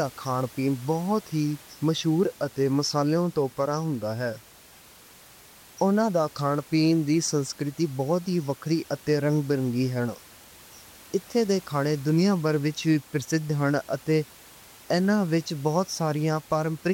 دا کھان پین بہت ہی مشہور اتے مصالحے توں پرے ہوندا ہے۔ انہاں دا کھان پین دی سنسکریتی بہت ہی وکری اتے رنگ برنگی ہن۔ ایتھے دے کھانے دنیا بھر وچ پرسِد ہن۔ اتے اینا وچ بہت ساری پرمپرک